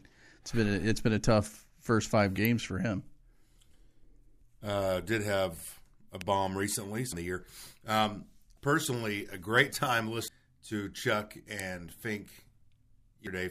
It's been a, it's been a tough first five games for him. Uh, did have a bomb recently, so the year. Um, personally a great time listening to Chuck and Fink yesterday.